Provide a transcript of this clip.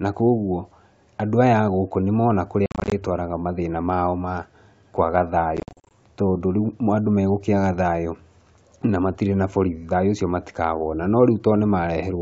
nĩ kuguo, andũ aya agũkũ nĩ mona kũria maritwaraga mathĩna mao ma kwaga thayũ tondũ rĩu andũ megĩkwaga thayũ na matirĩ na borithi, thayũ ũcio matikawona. No tondũ nĩ mareherwo